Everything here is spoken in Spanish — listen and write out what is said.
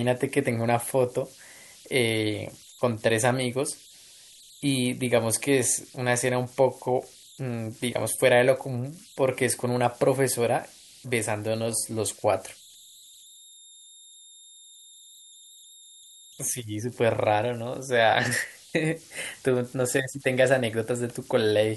Imagínate que tengo una foto eh, con tres amigos. y digamos que es una escena un poco, mm, digamos, fuera de lo común porque es con una profesora besándonos los cuatro. Sí, súper raro, ¿no? O sea, tú no sé si tengas anécdotas de tu colegio